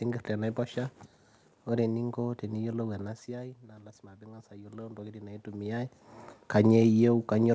isinkir tenaiposha ,ore eninko teniyiolou ena siai naa lazima peeing'as ayiolou intokitin naitumiyai kanyioo eyieu kanyioo